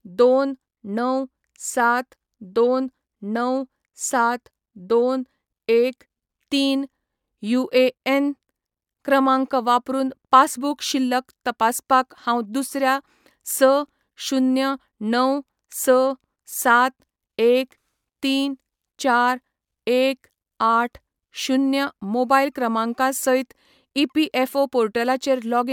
दोन णव सात दोन णव सात दोन एक तीन युएएन क्रमांक वापरून पासबुक शिल्लक तपासपाक हांव दुसऱ्या स शुन्य णव स सात एक तीन चार एक आठ शुन्य मोबायल क्रमांका सयत ईपीएफओ पोर्टलाचेर लॉगीन